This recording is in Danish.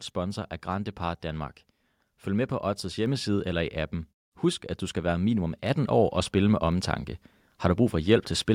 sponsor af Grand Depart Danmark. Følg med på Otsets hjemmeside eller i appen. Husk, at du skal være minimum 18 år og spille med omtanke. Har du brug for hjælp til